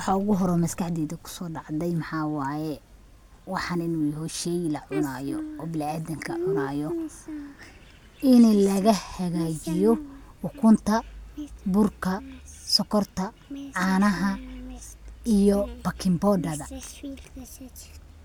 Waxa ogu hore o maskaxdeyda kusodacde maxaa wayee, waxan inu yaho shey lacunayo o bilaadanka cunayo, ini laga hagajiyo ukunta, burka, sokorta, canaaha iyo bakin bodaga,